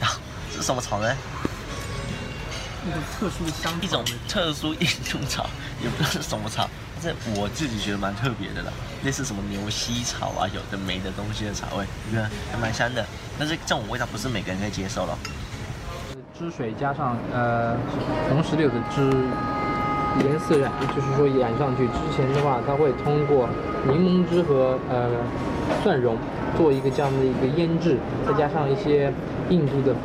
是什么草呢？一种特殊的香，一种特殊印度草，也不知道是什么草，但是我自己觉得蛮特别的啦。类似什么牛膝草啊，有的没的东西的草味，对吧？还蛮香的。但是这种味道不是每个人可以接受咯。汁水加上呃红石榴的汁，颜色染，就是说染上去之前的话，它会通过柠檬汁和呃蒜蓉做一个这样的一个腌制，再加上一些印度的